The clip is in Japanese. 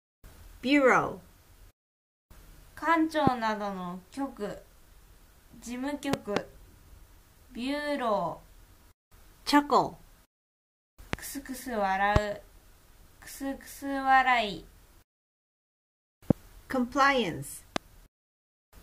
bureau 官庁などの局事務局ビューローチャコクスクス笑うクスクス笑いコンプライアンス